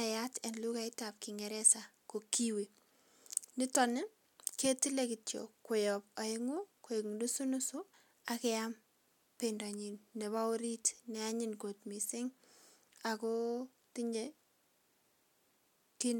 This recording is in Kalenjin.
konayat en lukai ab kingeresa ko kiwi niton nii ketile kityok koyob oengu koik nusu nusu ak keam pendonyin nebo orit ne anyin kot missing ako tinyee kit